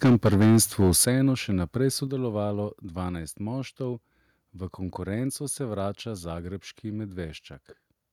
prvenstvu vseeno še naprej sodelovalo dvanajst moštev, v konkurenco se vrača zagrebški Medveščak.